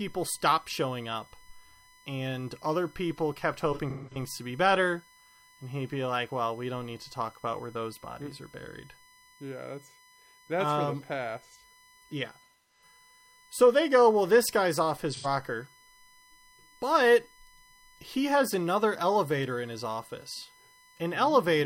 people stopped showing up and other people kept hoping for things to be better and he'd be like well we don't need to talk about where those bodies are buried yeah that's that's um, for the um, past yeah so they go well this guy's off his rocker but he has another elevator in his office an hmm. elevator